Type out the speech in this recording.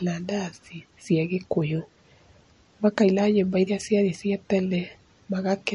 kana ndaci cia gĩkũyũ. Makaina nyĩmbo iria ciarĩ cia tene, magakena,